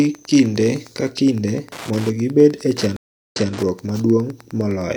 kinde ka kinde mondo gibed e chandruok maduong� moloyo